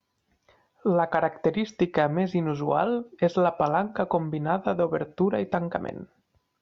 La característica més inusual és la palanca combinada d'obertura i tancament.